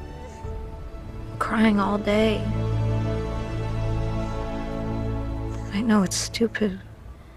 crying all day. I know it's stupid.